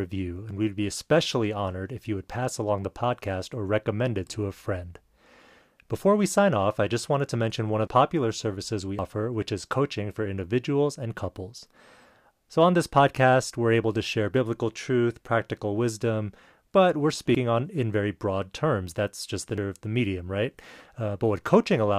review, and we'd be especially honored if you would pass along the podcast or recommend it to a friend. Before we sign off, I just wanted to mention one popular services we offer, which is coaching for individuals and couples. So, on this podcast, we're able to share biblical truth, practical wisdom, but we're speaking on in very broad terms. That's just of the medium, right? Uh, but what coaching allows